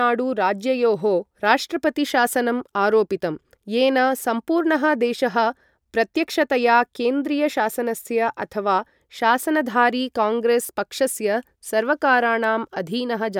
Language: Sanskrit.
राज्ययोः राष्ट्रपति शासनम् आरोपितम्, येन सम्पूर्णः देशः प्रत्यक्षतया केन्द्रीय शासनस्य अथवा शासनधारि काङ्ग्रेस् पक्षस्य सर्वकाराणाम् अधीनः